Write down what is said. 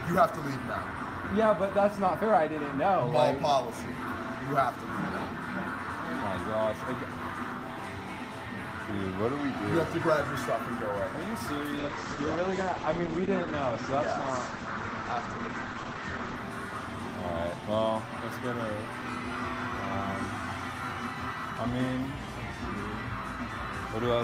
You have to leave now. Yeah, but that's not fair. I didn't know. Mall like... policy. You have to leave now. Oh my gosh. Dude, what do we do? You have to grab your stuff and go away. Are you serious? You're really gonna? I mean, we didn't know, so that's yes. not. Have to. All right. Well, let's get a. Um, I mean, what